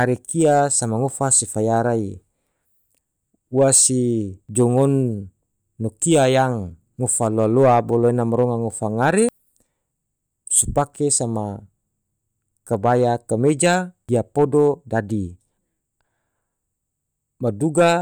ngare kia sama ngofa se faya rai ua si jou ngon no kia yang ngofa loa loa bolo ena maronga ngofa ngare subake sama kabaya kameja gia podo dadi maduga